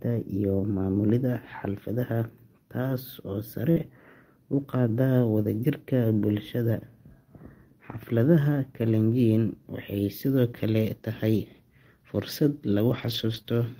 iyo maamulidda xafladahaas, taas oo sare u qaadda wadajirka bulshada. Xafladaha Kalenjin waxay sidoo kale tahay fursad lagu xusuusto